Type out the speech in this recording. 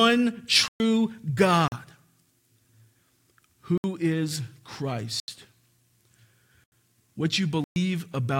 one true God, who is Christ. What you believe about